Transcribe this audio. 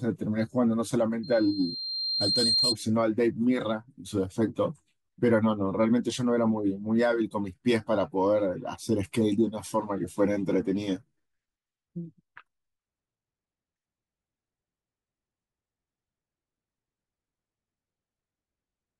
sea, terminé jugando no solamente al, al Tony Hawk, sino al Dave Mirra en su defecto. Pero no, no, realmente yo no era muy, muy hábil con mis pies para poder hacer skate de una forma que fuera entretenida.